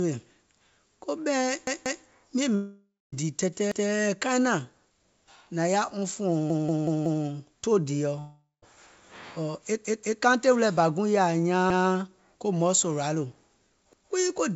yèwè, koɓɛ̀i miȧŋ dìì tɛ̀ɛ̀ɛ kaiŋ naȧŋ naŋ yaȧ wɔŋ fùɔ̀ŋ toòdììɔ. E county wilɛ̀ bà guùŋ yaȧa ȧŋ nyaaŋ ko mɔ̀sòradò kuii ko